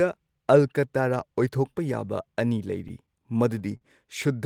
ꯑꯜꯀꯥꯇꯔꯥ ꯑꯣꯏꯊꯣꯛꯄ ꯌꯥꯕ ꯑꯅꯤ ꯂꯩꯔꯤ꯫ ꯃꯗꯨꯗꯤ ꯁꯨꯗ꯭ꯙ